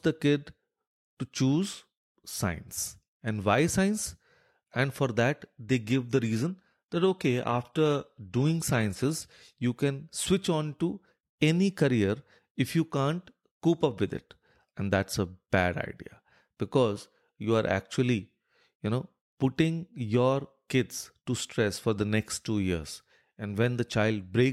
the kid to choose science and why science and for that they give the reason that okay, after doing sciences, you can switch on to any career if you can't cope up with it. And that's a bad idea because you are actually, you know, putting your kids to stress for the next two years. And when the child breaks